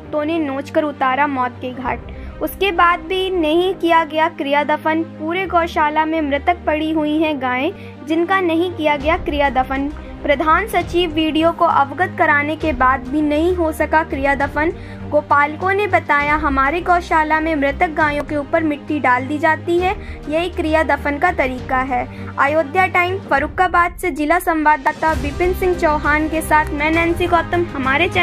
कुत्तों ने नोचकर उतारा मौत के घाट उसके बाद भी नहीं किया गया क्रिया दफन पूरे गौशाला में मृतक पड़ी हुई हैं गायें जिनका नहीं किया गया क्रिया दफन प्रधान सचिव वीडियो को अवगत कराने के बाद भी नहीं हो सका क्रिया दफन गोपालकों ने बताया हमारे गौशाला में मृतक गायों के ऊपर मिट्टी डाल दी जाती है यही क्रिया दफन का तरीका है अयोध्या टाइम फरुखाबाद से जिला संवाददाता विपिन सिंह चौहान के साथ मैं नैन्सी गौतम हमारे